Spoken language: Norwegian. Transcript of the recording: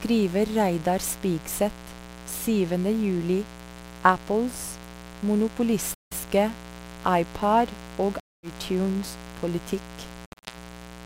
beskriver Reidar Spigseth 7. juli Apples monopolistiske iPod- og iTunes-politikk.